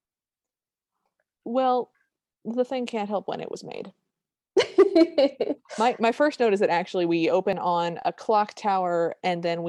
Well, the thing can't help when it was made my my first note is that actually we open on a clock tower and then we